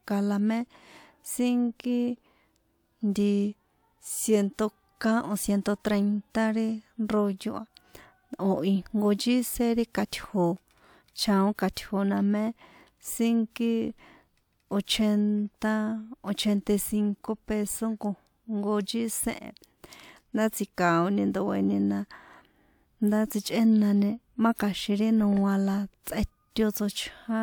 na mé sínkí nticiento kán o̱ ciento treinta ri rollo a o̱ ijnko nchésen ri chaon kaṭjo̱ chaon kaṭjo̱ na é sínki ochenta ochenta cinco peso jnkojnko nchísen ndá tsji̱kaoni ndoe̱ni ndá sichꞌénani má kja̱xin ri noa la tsꞌéto tsochján.